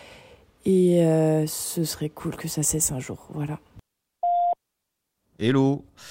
Et euh, ce serait cool que ça cesse un jour. Voilà. Hello